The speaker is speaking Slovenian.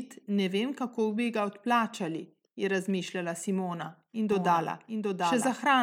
ne vem, kako bi ga odplačali," je razmišljala Simona in dodala: "Še za hrano